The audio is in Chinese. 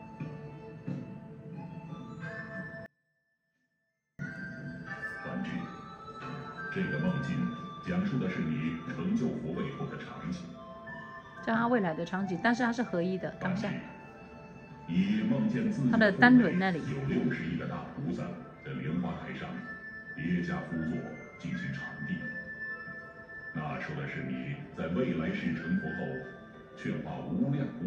反之，这个梦境讲述的是你成就佛位后的场景。讲他未来的场景，但是它是合一的当下。你梦见自己的。他的单轮那里。夜家夫坐进行禅定，那说的是你在未来世成佛后，劝化无量